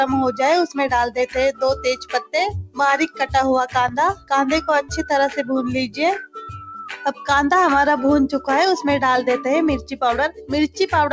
हो जाए उसमें डाल देते हैं दो तेज पत्ते बारीक कटा हुआ कांदा कांदे को अच्छी तरह से भून लीजिए अब कांदा हमारा भून चुका है उसमें डाल देते हैं मिर्ची पाउडर मिर्ची पाउडर